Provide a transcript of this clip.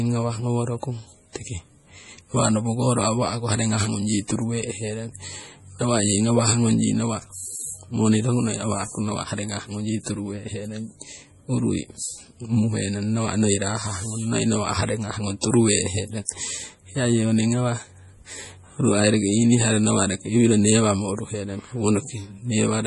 ngawah ngowo roku tiki. Nawa' nopo kolo awa'ku harigah ngung yii turu weherong, nawa' yee ngawah ngung yii nawa' money tokunoi awa'ku nawa' harigah ngung yii turu weherong urui unuhenong nawa' noi rahah ngung noi nawa' harigah ngung turu we'hee rong. Hiya yewoning ngawah ho aii roki iniharo nawa' roki iwiro newamo uruherong howonoki. Newaro,